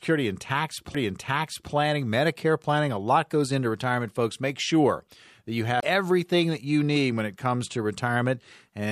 Security and tax planning, Medicare planning. A lot goes into retirement, folks. Make sure that you have everything that you need when it comes to retirement, and